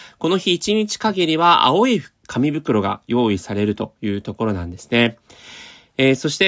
この日1日限りは青い紙袋が用意されるというところなんですね。えー、そして